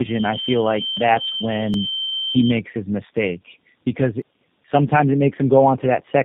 I feel like that's when he makes his mistake because sometimes it makes him go on to that second